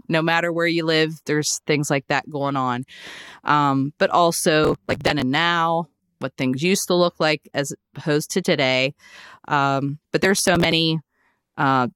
No matter where you live, there's things like that going on. Um, but also, like then and now, what things used to look like as opposed to today. Um, but there's so many uh,